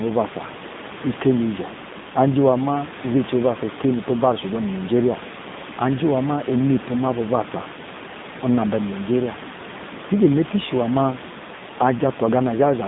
izeci bubassa keeni tu barɛshɛ gwa ni nayijeriya. Anjɛ iwɛ maa, e mepi maa bubassa unamba ni nayijeriya. Ti ge mepi shi iwɛ maa, ‘yijɛ atwa gana zha zhɛjɛ